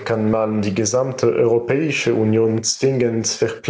kann man die gesamte Europäische Union zwingend